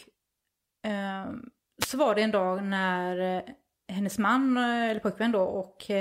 eh, så var det en dag när eh, hennes man, eller pojkvän då, och